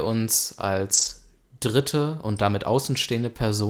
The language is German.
uns als dritte und damit außenstehende Personen